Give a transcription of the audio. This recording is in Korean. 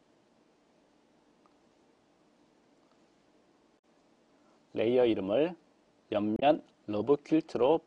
레이어 이름을 옆면 러브 퀼트로